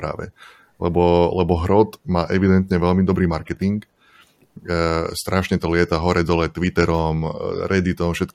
práve, lebo, lebo hrot má evidentne veľmi dobrý marketing, e, strašne to lieta hore-dole Twitterom, e, Redditom, všetkým